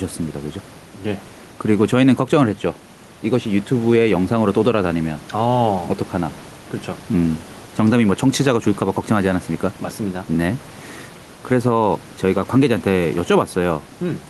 보셨습니다. 그죠? 예. 그리고 저희는 걱정을 했죠. 이것이 유튜브에 영상으로 또 돌아다니면 어. 어떡하나. 그렇죠. 음. 정답이 뭐 청취자가 줄까봐 걱정하지 않았습니까? 맞습니다. 네. 그래서 저희가 관계자한테 여쭤봤어요. 음.